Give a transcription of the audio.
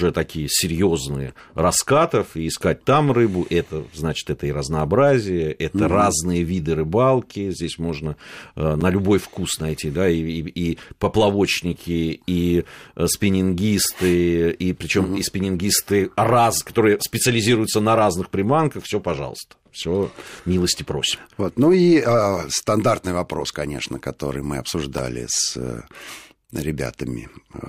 такие серьезные раскатов и искать там рыбу. Это значит, это и разнообразие, это mm-hmm. разные виды рыбалки. Здесь можно э, на любой вкус найти, да, и, и, и поплавочники, и э, спиннингисты, и причем mm-hmm. и спиннингисты раз, которые специализируются на разных приманках. Все, пожалуйста все милости просим. Вот. Ну и э, стандартный вопрос, конечно, который мы обсуждали с ребятами,